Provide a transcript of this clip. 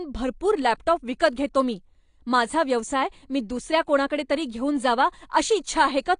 भरपूर लॅपटॉप विकत घेतो मी. माझा व्यवसाय मी दुसऱ्या कोणाकडे तरी घेऊन जावा अशी इच्छा आहे का